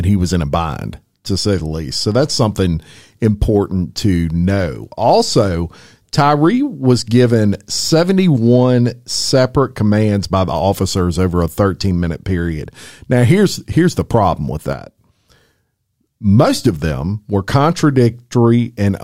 he was in a bind, to say the least. So that's something important to know. Also, Tyre was given 71 separate commands by the officers over a 13 minute period. Now, here's, here's the problem with that. Most of them were contradictory and